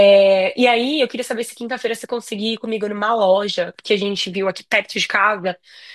É, e aí, eu queria saber se quinta-feira você conseguir ir comigo numa loja que a gente viu aqui perto de casa,